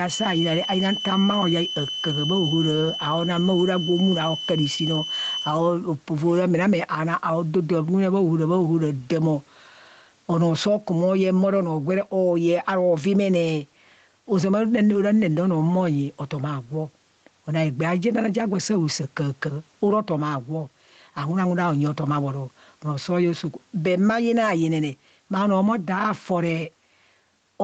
ja saa yina re ayina nta humo ayai akaha bhaohora aana bhaohora ora gwo humono aoka ishii no opoo vora merame aana aododoa wunne bhaohara bhaohara adaam anoo soo ku mo ye mo re anoo gwe re oo ye oo vimene ozama ara ne ne re onoo ohumo onyi otom agwo. ana egbee ajenana ja gwo asaa saa akahakaha ora otom agwo, awunowune aanyi otom abhoro but ma yinayinene maa onoo omooda foree